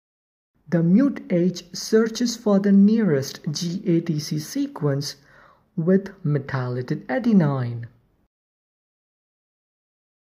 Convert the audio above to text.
The MutH searches for the nearest GATC sequence with methylated adenine.